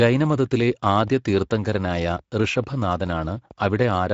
ജൈനമതത്തിലെ ആദ്യ തീർത്ഥങ്കരനായ ഋഷഭനാഥനാണ് അവിടെ